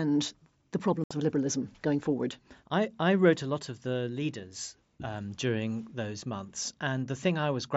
and the problems of liberalism going forward? I, I wrote a lot of the leaders um, during those months, and the thing I was